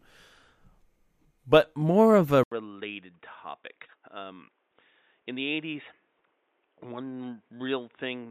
but more of a related topic. Um, in the 80s, one real thing